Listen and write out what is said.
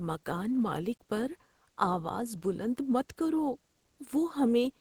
مکان مالک پر آواز بلند مت کرو۔ وہ ہمیں